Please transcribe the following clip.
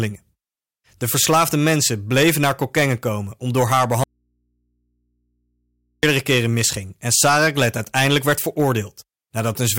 De verslaafde mensen bleven naar Kokengen komen om door haar behandeld meerdere keren misging en Sarah Glet uiteindelijk werd veroordeeld. Nadat een